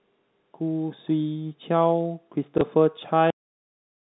Khoo Swee Chiow Christopher Chia